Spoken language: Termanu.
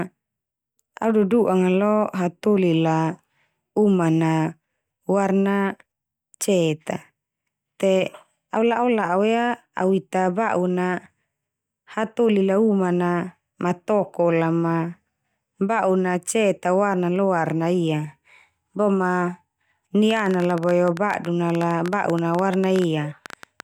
au duduan nga lo hatoli la uman na warna cet a te au la'o-la'o ia awita ba'un na hatoli la uman na ma toko la ma ba'un na cet warnan lo warna ia. Boe ma niana la bo warna na ba'un na lo warna ia,